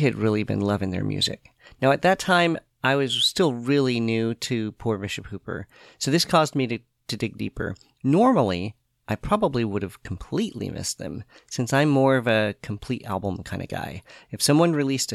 had really been loving their music. Now at that time, I was still really new to poor Bishop Hooper. So this caused me to, to dig deeper. Normally, I probably would have completely missed them, since I'm more of a complete album kind of guy. If someone released a